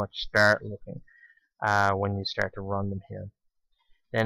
much start looking uh, when you start to run them here.